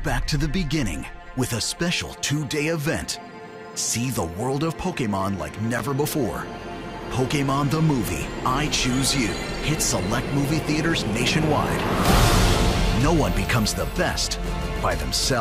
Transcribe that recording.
back to the beginning with a special two-day event. See the world of Pokemon like never before. Pokemon the Movie, I Choose You, hits select movie theaters nationwide. No one becomes the best by themselves.